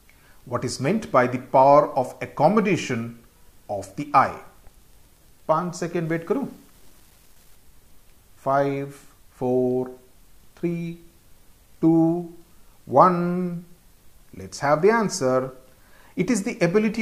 What is meant by the power of accommodation of the eye? 5 second wait karu. 5 Four, let Let's have the answer. It is the ability